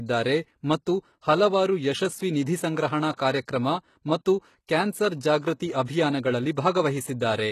ಮತ್ತು ಹಲವಾರು ಯಶಸ್ವಿ ನಿಧಿಸಂಗ್ರಹಣಾ ಕಾರ್ಯಕ್ರಮ ಮತ್ತು ಕ್ಯಾನ್ಸರ್ ಜಾಗೃತಿ ಅಭಿಯಾನಗಳಲ್ಲಿ ಭಾಗವಹಿಸಿದ್ದಾರೆ.